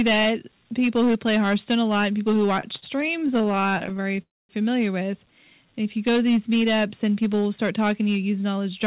that people who play Hearthstone a lot, people who watch streams a lot, are very familiar with. If you go to these meetups and people will start talking to you using all this